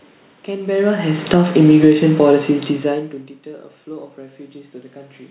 Canberra has tough immigration policies designed to deter A flow of refugees to the country